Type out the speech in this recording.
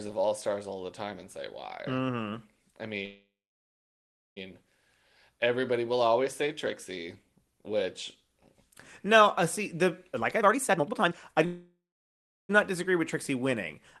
of All Stars all the time and say, why? Mm-hmm. I mean, everybody will always say Trixie, which no, uh, see the uh, like I've already said multiple times, I do not disagree with Trixie winning.